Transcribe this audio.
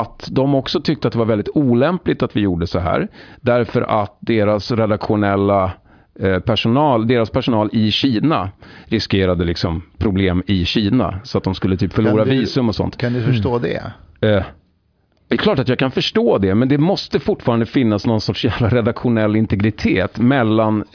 att de också tyckte att det var väldigt olämpligt att vi gjorde så här. Därför att deras redaktionella eh, personal, deras personal i Kina riskerade liksom problem i Kina. Så att de skulle typ förlora du, visum och sånt. Kan du förstå mm. det? Eh, det är klart att jag kan förstå det, men det måste fortfarande finnas någon sorts jävla redaktionell integritet mellan...